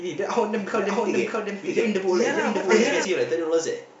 really then our one become damn thick eh we print the book like quite expensive eh ten dollars eh